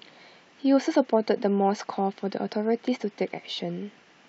he also supported the mall's call for the authorities to take action